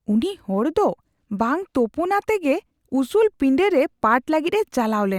ᱩᱱᱤ ᱦᱚᱲ ᱫᱚ ᱵᱟᱝ ᱛᱚᱯᱚᱱᱟᱛᱮ ᱜᱮ ᱩᱥᱩᱞ ᱯᱤᱸᱰᱟᱹ ᱨᱮ ᱯᱟᱴᱷ ᱞᱟᱹᱜᱤᱫᱼᱮ ᱪᱟᱞᱟᱣ